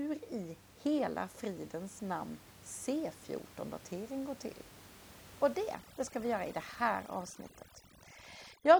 hur, i hela fridens namn C14-datering går till. Och det, det ska vi göra i det här avsnittet. Jag